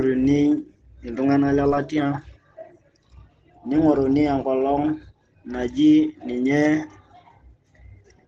nipotuni iltung'anak lelatia ning'oruni enkolong naji ninye